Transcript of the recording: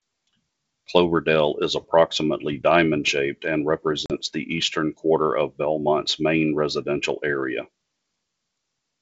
Cloverdale is approximately diamond-shaped, and represents the eastern quarter of Belmont's main residential area.